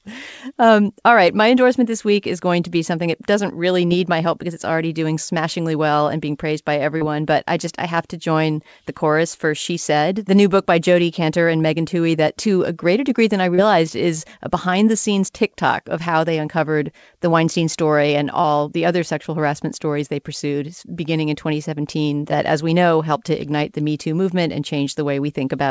Um, all right. My endorsement this week is going to be something that doesn't really need my help because it's already doing smashingly well and being praised by everyone. But I just, I have to join the chorus for She Said, the new book by Jodi Kantor and Megan Twohey that to a greater degree than I realized is a behind the scenes tick-tock of how they uncovered the Weinstein story and all the other sexual harassment stories they pursued beginning in 2017 that, as we know, helped to ignite the Me Too movement and change the way we think about